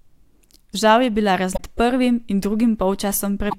Žal je bila med prvim in drugim polčasom prevelika.